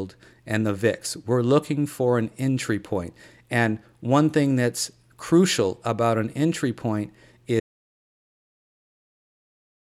and the VIX. We're looking for an entry point. And one thing that's crucial about an entry point is